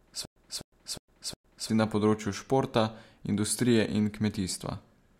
na področju športa, industrije in kmetijstva.